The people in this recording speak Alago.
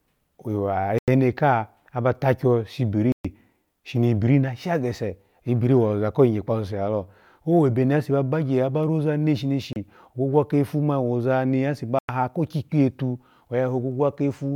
ayu neka aba tagyo pibir, shibir na shege se, ibiri wa za ko yigye kpasusulalo, owe be osu ba rona aneshi neshi aba hokwokwa kefu woza nase baha agwogwo kefu